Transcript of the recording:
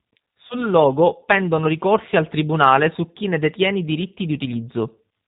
Sul logo pendono ricorsi al tribunale su chi ne detiene i diritti di utilizzo.